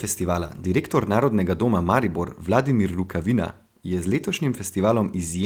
festivala, direktor Narodnega doma Maribor Vladimir Rukavina, je z letošnjim festivalom